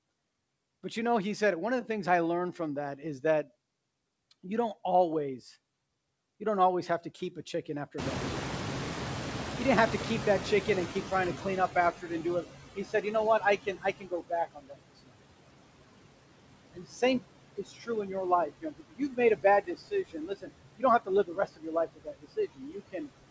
But you know, he said, One of the things I learned from that is that you don't always you don't always have to keep a chicken after a bad decision. You didn't have to keep that chicken and keep trying to clean up after it and do it. He said, you know what? I can, I can go back on that decision. And it's the same is true in your life, young people. If you've made a bad decision, listen, you don't have to live the rest of your life with that decision. You can,